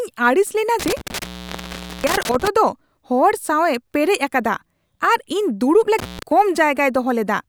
ᱟᱹᱲᱤᱥ ᱞᱮᱱᱟ ᱫᱚ ᱦᱚᱲ ᱥᱟᱶᱮ ᱯᱮᱨᱮᱡ ᱟᱠᱟᱫᱟ ᱟᱨ ᱤᱧ ᱫᱩᱲᱩᱵ ᱠᱚᱢ ᱡᱟᱭᱜᱟᱭ ᱫᱚᱦᱚ ᱞᱮᱫᱟ ᱾